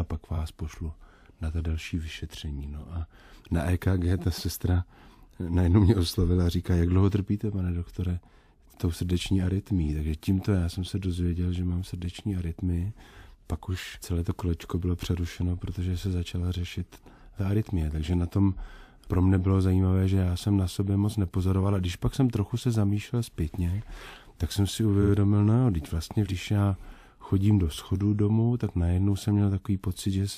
a pak vás pošlu na ta další vyšetření. No a na EKG ta sestra najednou mě oslovila a říká, jak dlouho trpíte, pane doktore, tou srdeční arytmí. Takže tímto já jsem se dozvěděl, že mám srdeční arytmy. Pak už celé to kolečko bylo přerušeno, protože se začala řešit ta arytmie. Takže na tom pro mě bylo zajímavé, že já jsem na sobě moc nepozoroval. A když pak jsem trochu se zamýšlel zpětně, tak jsem si uvědomil, no teď vlastně, když já chodím do schodu domů, tak najednou jsem měl takový pocit, že se